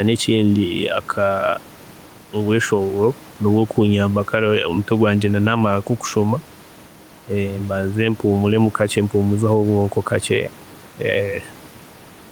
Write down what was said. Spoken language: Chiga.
nekindi mubweshongoro nobwokunyamba nkomutwe gwangye namara nkokushoma, mbanze mpumuremu kakye, mpumuze obwonko kakye